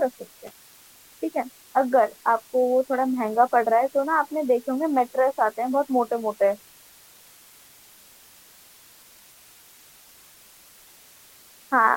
रख सकते ठीक है अगर आपको वो थोड़ा महंगा पड़ रहा है तो ना आपने देखे होंगे मेट्रेस आते हैं बहुत मोटे मोटे हाँ